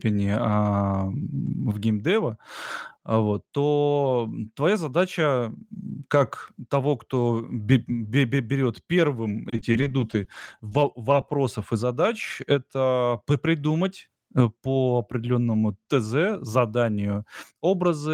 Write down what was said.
а, в геймдева, а вот, то твоя задача, как того, кто бе- бе- берет первым эти редуты во- вопросов и задач, это придумать э, по определенному ТЗ, заданию, образы,